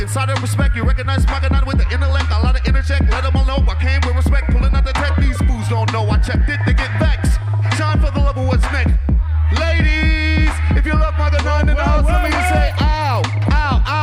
inside of respect. You recognize my gun with the intellect. A lot of interject, let them all know I came with respect. Pulling out the tech, these fools don't know. I checked it, they get vexed. Time for the love of what's next. Ladies, if you love my gun in the house, let me say ow, ow, ow,